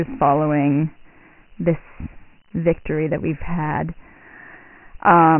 following this victory that we've had, um,